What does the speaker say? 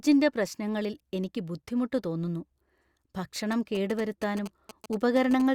ഫ്രിഡ്ജിന്‍റെ പ്രശ്നങ്ങളിൽ എനിക്ക് ബുദ്ധിമുട്ട്‌ തോന്നുന്നു; ഭക്ഷണം കേടുവരുത്താനും ഉപകരണങ്ങൾ